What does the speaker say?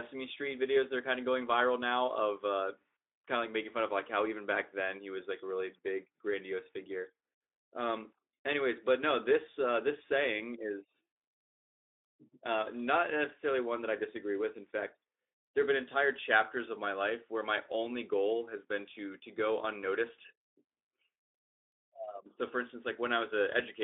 Sesame Street videos that are kind of going viral now of uh, kind of like making fun of like how even back then he was like a really big grandiose figure. Um, anyways, but no, this uh, this saying is uh, not necessarily one that I disagree with. In fact, there have been entire chapters of my life where my only goal has been to to go unnoticed. Um, so, for instance, like when I was an